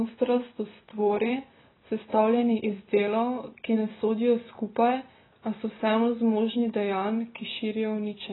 monstra so stvori, sestavljeni iz delov, ki ne sodijo skupaj, a so vseeno zmožni dejanj, ki širijo uničenje.